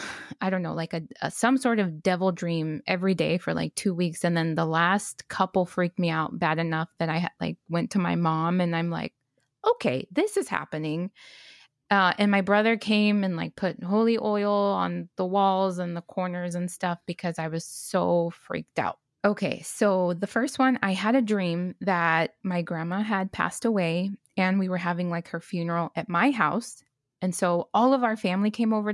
I don't know, like a, a, some sort of devil dream every day for like two weeks, and then the last couple freaked me out bad enough that I like went to my mom, and I'm like, okay, this is happening. Uh, and my brother came and like put holy oil on the walls and the corners and stuff because I was so freaked out. Okay, so the first one, I had a dream that my grandma had passed away and we were having like her funeral at my house. And so all of our family came over